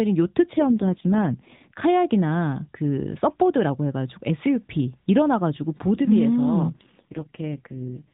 요트 체험도 하지만 카약이나 그 서보드라고 해가지고 SUP 일어나가지고 보드 음. 위에서 음. 이렇게 그